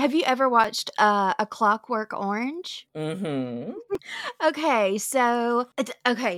have you ever watched uh, a Clockwork Orange? Mm-hmm. okay. So, okay.